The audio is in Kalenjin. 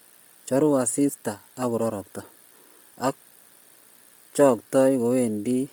Charu asiista ak kororokto , ak choktoi kowendi